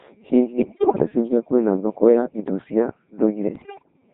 Hihi, ũreciria kwĩna thoko ya indo cia ndũire.